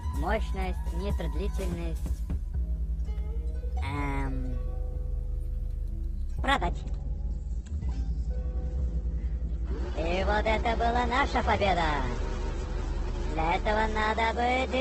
Мощность, нитродлительность. Эм... Продать. И вот это была наша победа. Для этого надо бы